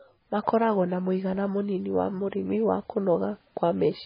Makoragũo na mũigana mũnini wa mũrimũ wa kũnoga kwa